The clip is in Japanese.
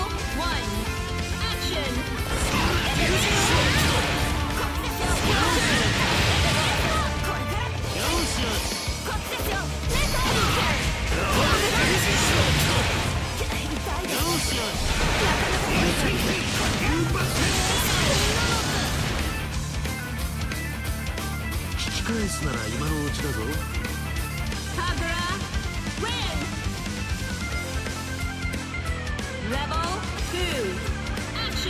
返すなら今のうちだぞカブラウ i n l e 2アクシ